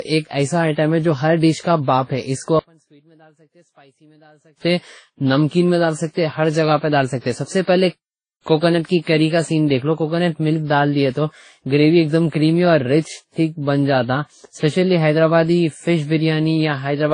ایک ایسا آئٹم ہے جو ہر ڈش کا باپ ہے۔ اس کو اپن سویٹ میں ڈال سکتے ہیں، سپائسی میں ڈال سکتے ہیں، نمکین میں ڈال سکتے ہیں، ہر جگہ پہ ڈال سکتے ہیں۔ سب سے پہلے کوکنٹ کی کری کا سین دیکھ لو۔ کوکنٹ مِلک ڈال دیے تو گریوی اگدم کریمی اور رِچ تھِک بن جاتا ہے۔ سپیشلی حیدرآبادی فِش بریانی یا حیدرآبادی